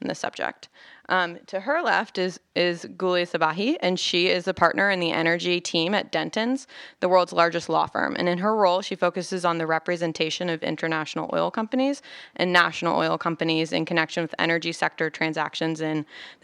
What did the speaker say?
in the subject. Um, to her left is is Gulia Sabahi, and she is a partner in the energy team at Dentons, the world's largest law firm. And in her role, she focuses on the representation of international oil companies and national oil companies in connection with energy sector transactions in the